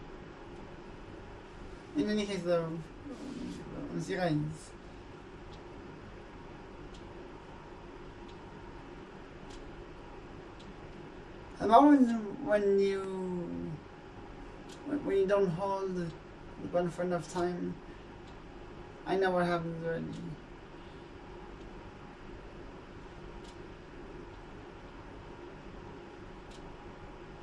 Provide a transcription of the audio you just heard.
In any case, though, um, about when when you when you don't hold the gun for enough time. I know what happens already.